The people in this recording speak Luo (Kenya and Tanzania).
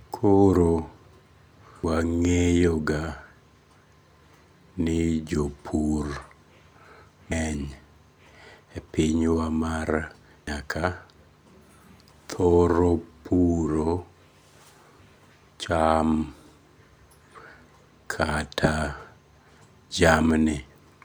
koro wang'eyoga ni jo pur mang'eny e pinywa mar kae thoro puro cham kata jamni